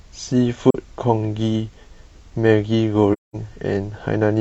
Seafood Congee Maggi Goreng and Hainanese